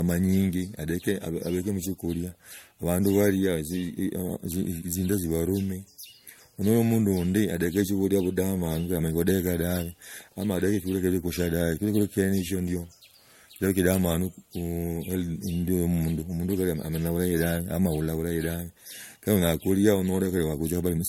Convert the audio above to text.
omanyinyi odeke abeke mushiokuria abandu nibalia ozindo zibalume nali omundu undi adeke tziokulia tze budamana samanye kudeka dabe ama adeke shiokuria shilikushia dabe shiokuria khuli shiene tho ndio ni shili shidamanu munda yo mundu mundu bulahi dabe nomba ahula bulahi dabe kali moolekhe wagutzia